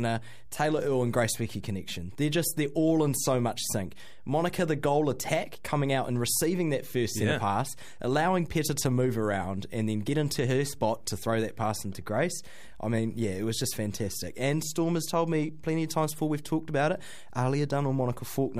Taylor Earl, and Grace Nweke connection. They're just, they're all in so much sync. Monica, the goal attack, coming out and receiving that first centre yeah. pass, allowing Peta to move around and then get into her spot to throw that pass into Grace. I mean, yeah, it was just fantastic. And Storm has told me plenty of times before we've talked about it, Aliyah Dunn or Monica Falkner,